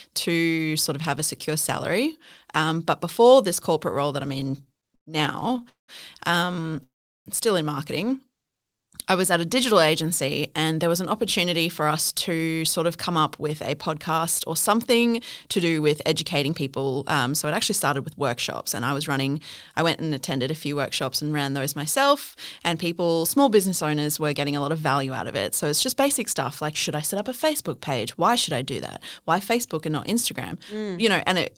to sort of have a secure salary. Um, but before this corporate role that I'm in now, um, still in marketing, I was at a digital agency and there was an opportunity for us to sort of come up with a podcast or something to do with educating people. Um, so it actually started with workshops and I was running, I went and attended a few workshops and ran those myself. And people, small business owners, were getting a lot of value out of it. So it's just basic stuff like, should I set up a Facebook page? Why should I do that? Why Facebook and not Instagram? Mm. You know, and it,